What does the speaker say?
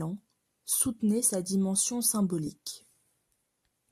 soutenaient sa dimension symbolique.